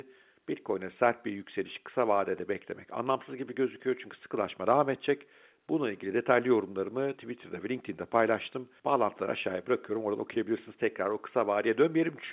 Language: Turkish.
Bitcoin'e sert bir yükseliş kısa vadede beklemek anlamsız gibi gözüküyor çünkü sıkılaşma devam edecek. Bununla ilgili detaylı yorumlarımı Twitter'da ve LinkedIn'de paylaştım. Bağlantıları aşağıya bırakıyorum. Oradan okuyabilirsiniz. Tekrar o kısa variye dönmeyelim.